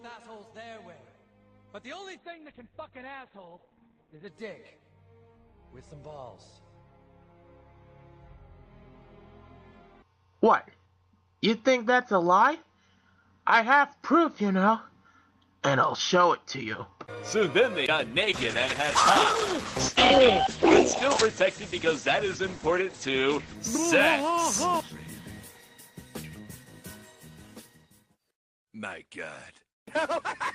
assholes their way. But the only thing that can fuck an asshole is a dick. With some balls. What? You think that's a lie? I have proof, you know. And I'll show it to you. So then they got naked and had hot, steamy, but still protected because that is important to sex. My god.